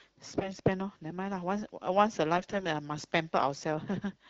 spend spend lor nevermind lah once once a lifetime then I must pamper ourselves